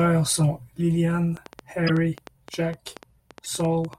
sœurs sont Lillian, Harry, Jack, Saul,